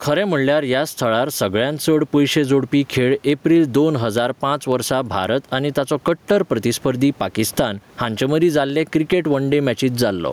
खरें म्हणल्यार ह्या स्थळार सगळ्यांत चड पयशे जोडपी खेळ एप्रिल दोन हजार पांच वर्सा भारत आनी ताचो कट्टर प्रतिस्पर्धी पाकिस्तान हांचे मदीं जाल्ले क्रिकेट वनडे मॅचींत जालो.